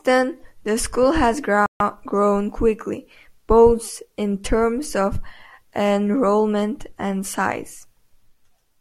then, the school has grown quickly, both in terms of enrollment and size.